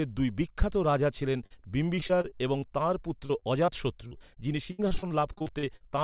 দুই বিখ্যাত রাজা ছিলেন বিম্বিসার এবং তাঁর পুত্র অজাতশত্রু, যিনি সিংহাসন লাভ করতে তাঁর